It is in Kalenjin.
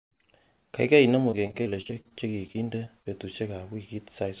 Gaigai inemu kengeleshek chegigindeno betushekab weekit sait